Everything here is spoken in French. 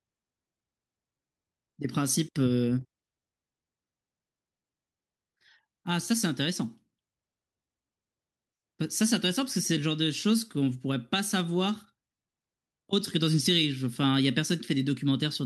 Des principes. euh, Ah, ça, c'est intéressant. Ça, c'est intéressant parce que c'est le genre de choses qu'on ne pourrait pas savoir autre que dans une série. Je- Enfin, il y a personne qui fait des documentaires sur